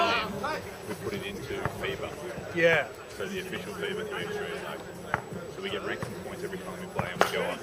four we put it into FIBA. Yeah. So the official FIBA 3x3 like, so we get ranking points every time we play, and we go up